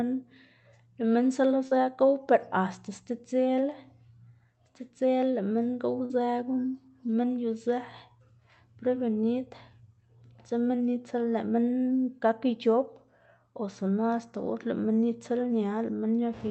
minn lëꞌ minn sëlo gowzë per asta stib dzela, stib dzela lëꞌ minn gowzë gunu, minn yuzë prebenid dze minn dze lëꞌ minn gakic̲h̲op o si no asta or lëꞌ minn itsiꞌlña lëꞌ minn c̲h̲akic̲h̲op